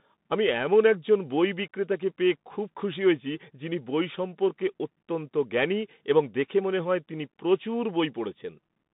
আমি এমন একজন বই বিক্রেতাকে পেয়ে খুব খুশি হয়েছি যিনি বই সম্পর্কে অত্যন্ত জ্ঞানী এবং দেখে মনে হয় তিনি প্রচুর বই পড়েছেন।